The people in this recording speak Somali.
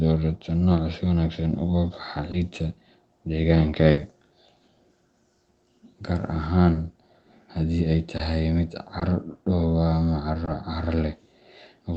doorato nooc si wanaagsan uga baxa ciidda deegaankaaga, gaar ahaan haddii ay tahay mid carro dhoobo ah ama carro carro leh.